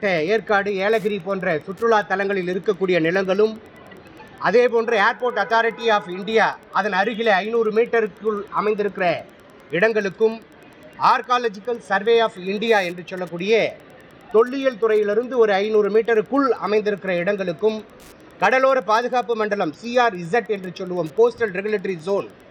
ஏற்காடு ஏலகிரி போன்ற சுற்றுலா தலங்களில் இருக்கக்கூடிய நிலங்களும் அதே போன்று ஏர்போர்ட் அத்தாரிட்டி ஆஃப் இந்தியா அதன் அருகிலே ஐநூறு மீட்டருக்குள் அமைந்திருக்கிற இடங்களுக்கும் ஆர்காலஜிக்கல் சர்வே ஆஃப் இந்தியா என்று சொல்லக்கூடிய தொல்லியல் துறையிலிருந்து ஒரு ஐநூறு மீட்டருக்குள் அமைந்திருக்கிற இடங்களுக்கும் கடலோர பாதுகாப்பு மண்டலம் சிஆர்இசட் என்று சொல்லுவோம் கோஸ்டல் ரெகுலேட்டரி ஜோன்